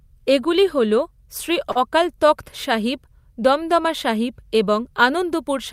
এগুলি হল শ্রী অকাল তখৎ সাহিব, দমদমা সাহিব এবং আনন্দপুর